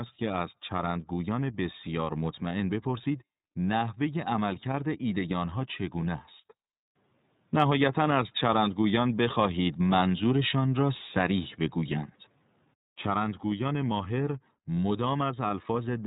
است که از چرندگویان بسیار مطمئن بپرسید نحوه عملکرد ایدگانها چگونه است. نهایتا از چرندگویان بخواهید منظورشان را سریح بگویند. چرندگویان ماهر مدام از الفاظ